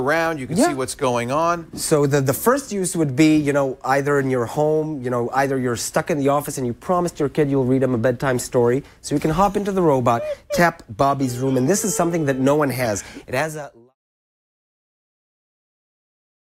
around. You can yeah. see what's going on. So the, the first use would be, you know, either in your home, you know, either you're stuck in the office and you promised your kid you'll read him a bedtime story. So you can hop into the robot, tap Bobby's room, and this is something that no one has. It has a LiDAR and 16 It has LiDAR in it? Yeah.